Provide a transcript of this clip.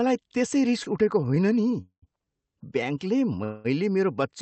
मलाई त्यसै रिस उठेको होइन नि। ब्याङ्कले मैले मेरो बच्चाको